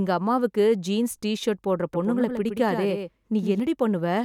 எங்க அம்மாவுக்கு jeans, t-shirt போடற பொண்ணுங்கள பிடிக்காதே... நீ என்னடி பண்ணுவ?